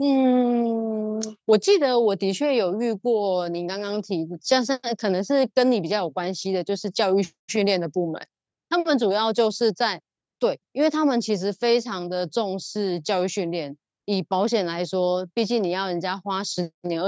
我记得我的确有遇过您刚刚提，像是可能是跟你比较有关系的，就是教育训练的部门，他们主要就是在对，因为他们其实非常的重视教育训练。以保险来说，毕竟你要人家花十年、二